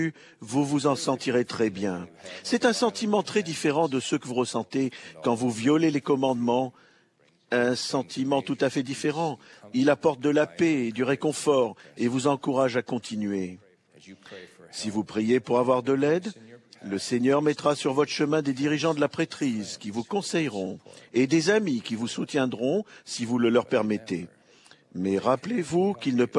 vous vous en sentirez très bien. C'est un sentiment très différent de ce que vous ressentez quand vous violez les commandements, un sentiment tout à fait différent. Il apporte de la paix et du réconfort et vous encourage à continuer. Si vous priez pour avoir de l'aide, le Seigneur mettra sur votre chemin des dirigeants de la prêtrise qui vous conseilleront et des amis qui vous soutiendront si vous le leur permettez. Mais rappelez-vous qu'ils ne peuvent